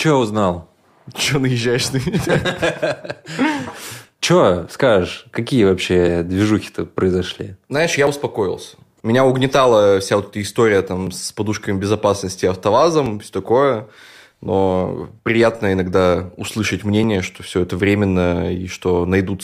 что узнал? Че наезжаешь на меня? Че скажешь, какие вообще движухи-то произошли? Знаешь, я успокоился. Меня угнетала вся вот эта история там с подушками безопасности и автовазом, все такое. Но приятно иногда услышать мнение, что все это временно и что найдутся